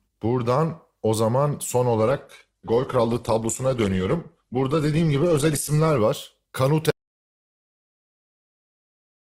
Buradan o zaman son olarak gol krallığı tablosuna dönüyorum. Burada dediğim gibi özel isimler var. Kanute ve